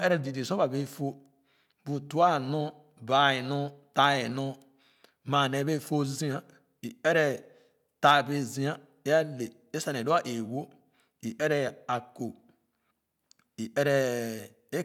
ere zii zii sor ba wee fo bu tuah a nor baa anor taa nor maa nee bee fo zia ẽ ere taa bee zia ẽ ale sa nee loo a ee-wo e ere ako o ere a